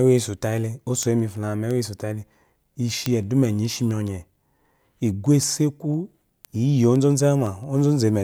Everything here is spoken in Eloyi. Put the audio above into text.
mewu yesu tayele ishi edume enyi ishiri ɔnye iguesu eku iyi ozozu